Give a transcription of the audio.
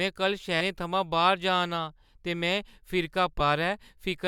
में कल शैह्‌रै थमां बाह्‌र जा नां ते में फिरकापरस्त बारै